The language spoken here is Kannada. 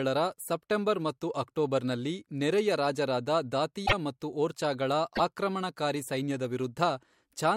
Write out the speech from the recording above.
ಸೆಪ್ಟೆಂಬರ್ ಹಾಗು ಅಕ್ಟೋಬರ್ನಲ್ಲಿ, ನೆರೆಯ ರಾಜರಾದ ದಾತಿಯಾ ಮತ್ತು ಓರ್ಚಾಗಳ ಆಕ್ರಮಣಕಾರಿ ಸೈನ್ಯದ ವಿರುದ್ಧ